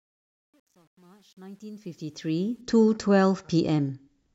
six of March nineteen fifty three two twelve P M